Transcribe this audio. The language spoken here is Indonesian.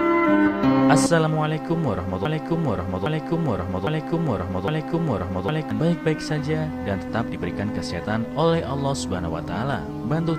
Assalamualaikum warahmatullahi baik-baik saja dan tetap diberikan kesehatan oleh Allah Subhanahu wa taala. Bantu